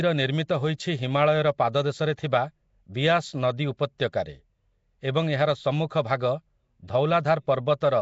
ନିର୍ମିତ ହୋଇଛି ହିମାଳୟର ପାଦଦେଶରେ ଥିବା ବିଆସ୍ ନଦୀ ଉପତ୍ୟକାରେ, ଏବଂ ଏହାର ସମ୍ମୁଖ ଭାଗ ଧୌଲାଧାର୍ ପର୍ବତର